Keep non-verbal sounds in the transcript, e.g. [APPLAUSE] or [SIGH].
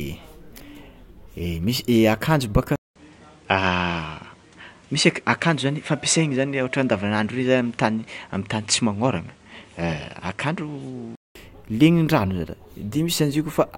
Misy akanjo bôka [HESITATION] misy akanjo fampiasany zany ohatra andavanandro regny zany amy tany amy tany tsy magnôragna akanjo legnan-dragno za raha de misy zany izy efa